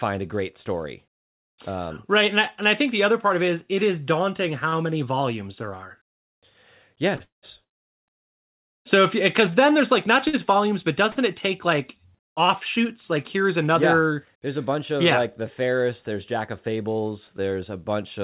find a great story. Um, right, and I, and I think the other part of it is it is daunting how many volumes there are. Yes. So if because then there's like not just volumes, but doesn't it take like offshoots. Like here's another. Yeah. There's a bunch of yeah. like the Fairest. There's Jack of Fables. There's a bunch